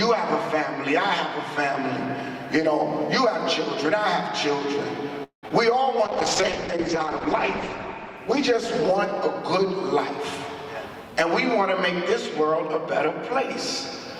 You have a family, I have a family. You know, you have children, I have children. We all want the same things out of life. We just want a good life. And we want to make this world a better place.